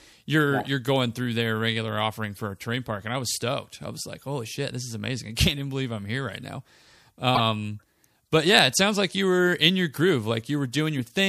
you're yeah. you're going through their regular offering for a terrain park, and I was stoked. I was like, holy shit, this is amazing! I can't even believe I'm here right now. Um, but yeah, it sounds like you were in your groove, like you were doing your thing,